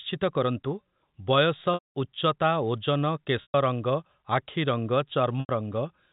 ନିଶ୍ଚିତ କରନ୍ତୁ, ବୟସ, ଉଚ୍ଚତା, ଓଜନ, କେଶରଙ୍ଗ, ଆଖିରଙ୍ଗ, ଚର୍ମରଙ୍ଗ,